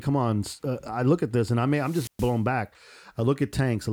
come on. Uh, I look at this and I may, back. I look at Tanks. I look